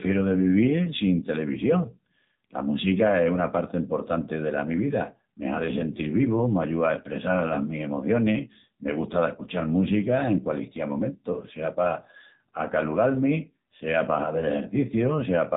prefieru de vivil sin televisión. La música es una parti emportanti dela mi vida, me hazi sentil vivu i m'ayúa a espressal las mis emocionis. Me gusta d'ascuchal música en qualisquiá momentu, sea pa acalugal-mi, sea pa hazel exerciciu, sea pa